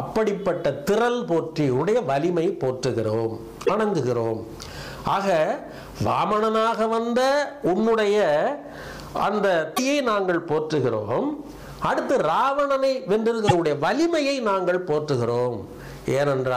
அப்படிப்பட்ட திரள் போற்றி உடைய வலிமை போற்றுகிறோம் வணங்குகிறோம் ஆக வாமணனாக வந்த உன்னுடைய அந்த திருவடியை நாங்கள் போற்றுகிறோம் அடுத்து ராவணனை வென்றிருக்கக்கூடிய உடைய வலிமையை நாங்கள் போற்றுகிறோம் ஏனென்றால்